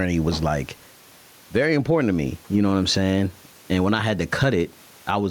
was like very important to me. You know what I'm saying? And when I had to cut it, I was